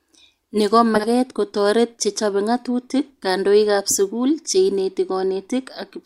Ni komaget kotoret chechobe ngatutik, kandoikab skul, cheineti konetik, ak